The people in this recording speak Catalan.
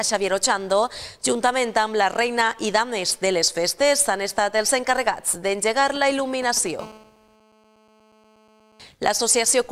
Xavier Ochando, juntament amb la reina i dames de les festes, han estat els encarregats d'engegar la il·luminació. L'Associació